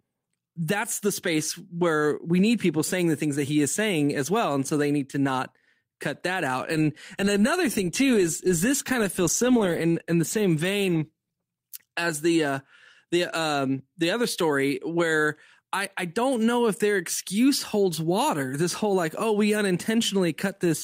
that's the space where we need people saying the things that he is saying as well. And so they need to not cut that out. And, and another thing too is, is this kind of feels similar in, in the same vein as the, uh, the, um, the other story where I, I don't know if their excuse holds water. This whole like, oh, we unintentionally cut this,